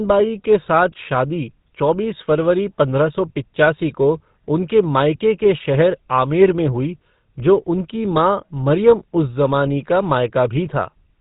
By के साथ शादी चौबीस फरवरी पंद्रह सौ पिच्चासी को उनके मायके शहर आमेर में हुई, जो उनकी माँ मरियम उज़ ज़मानी का मायका भी था।